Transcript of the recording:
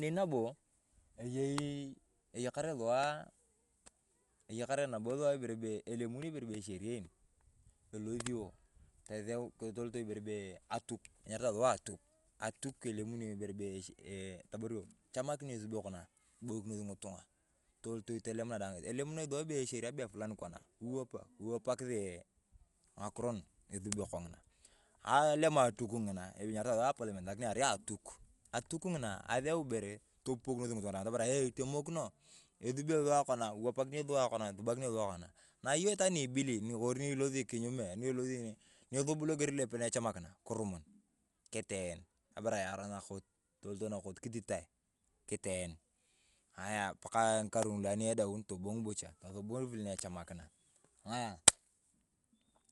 kaneni nabo, eyeii eyakare sua ibere bee elemunio ibere bee echeria een, elosio ibere bee atuuk m, atuuk elemunio ibere bee eeh etamario echamakina esubio konaa kibokinos ng’itung’a tolotoi tolemunae sua echeria bee fulani konaa ewapakisi ng’akiro nu esubio kong’ina alemu atuuk ng’ina enyaritae sua apalment lakinii arai atuuk atuuk ng’inaa atheu ibeve topupukinos ng’itung’a daang tamarae itemokino esubio sua konaa esubakinio sua kona yong itwaan ni ibili kori ilosi kinyumee nyisub loger lo echamakina kirumun kitoen kuujar nakot kititae kitoen. Ayaa paa ng’ikav ng’ulu ani edaun tobung bocha tosub pile na echama kina ng’aya